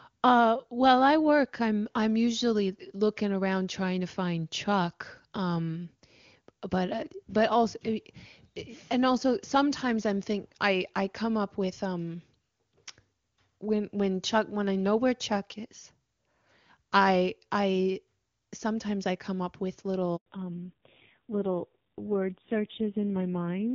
Uh, well, I work. I'm I'm usually looking around trying to find Chuck. Um, but uh, but also and also sometimes I'm think I I come up with um when when Chuck when I know where Chuck is, I I sometimes I come up with little um little word searches in my mind.